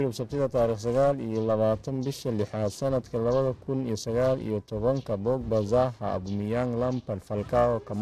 Yurub Sabtida tariq sagal iyo labatan bisha lixaad sanadka labada kun iyo sagal iyo tobanka Pogba, Zaha, Aubameyang, Lampard, Falcao,